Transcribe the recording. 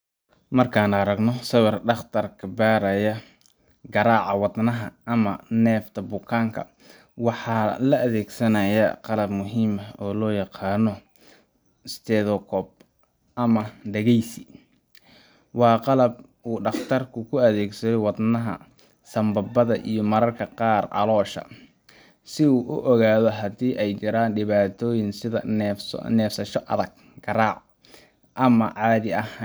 Marka aan aragno dhakhtar baaraya garaaca wadnaha ama neefsashada bukaanka, waxaa la adeegsanayaa qalab muhiim ah oo loo yaqaan stethoscope ama dhagaysi. Waa qalab uu dhakhtarku ku dhagaysto wadnaha, sambabada, iyo mararka qaar caloosha, si uu u ogaado haddii ay jiraan dhibaatooyin sida neefsasho adag, garaac aan caadi